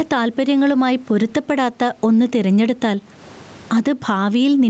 താൽപ്പര്യങ്ങളുമായി പൊരുത്തപ്പെടാത്ത ഒന്ന് തിരഞ്ഞെടുത്താൽ അത് ഭാവിയിൽ